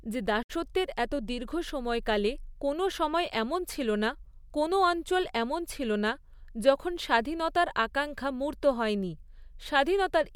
যে দাসত্বের এত দীর্ঘ সময়কালে কোনও সময় এমন ছিল না, কোনও অ়ঞ্চল এমন ছিল না, যখন স্বাধীনতার আকাঙ্ক্ষা মূর্ত হয়নি, স্বাধীনতার